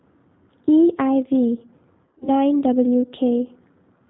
E I V nine W K